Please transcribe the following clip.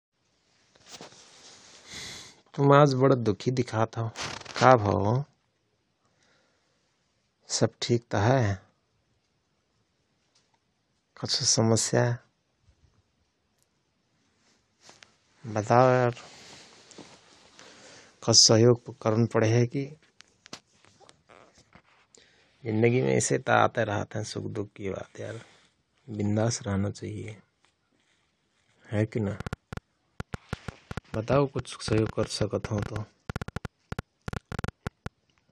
तुम आज बण दुःखि दिखात हओ । का भओ हो? सव ठिक त हय? कछु समस्या? बताओ यार । कछु सहयोग करन पणेहय कि? जिन्दगिमे ऐसेत आतय रहत हयं सुख दुख कि बात यार । विन्दास रहना चहिय हय कि ना? बताओ कुछ सहयोग करसकत हओं तओ ।